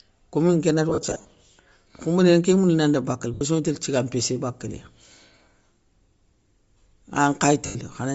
komi nké nari wathia, khoumbéné nkéy mouli nan daga bakéli passkogni télé tiga mpéssé bakéli ya, ahh nkhay télé, khana